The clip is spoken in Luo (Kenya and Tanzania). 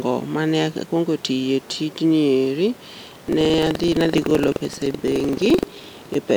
mane akwongo tiye tijni eri, ne adhi nadhi golo pesa e bengi